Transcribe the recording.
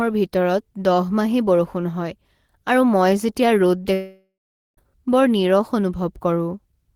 ভিতৰত দহ মাহেই বৰষুণ হয় আৰু মই যেতিয়া ৰ'দ বৰ নীৰস অনুভৱ কৰোঁ।